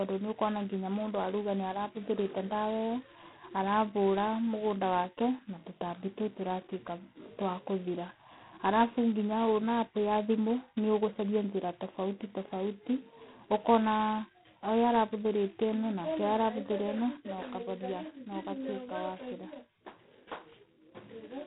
tondũ nĩũkuona nginya mũndũ aroiga nĩarabũthĩrĩte ndawa ĩyo arabũra mũgũnda wake na tũtambi tũu tũratuĩka twakũthira, arabu nginya ũna app ya thimu nĩũgũcaria njĩra tofauti tofauti ũkona ũyũ arabũthĩrĩte ĩno, nake ũyũ arabũthĩra ĩno, na ũkageria na ũgatuĩka wakĩra.